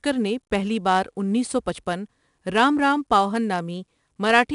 نے پہلی بار انیس سو پچپن رام رام پاؤہن نامی مراٹھی